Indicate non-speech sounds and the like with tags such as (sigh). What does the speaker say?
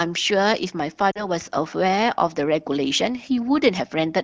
I'm sure if my father was (unintelligible) of the regulation he wouldn't have rented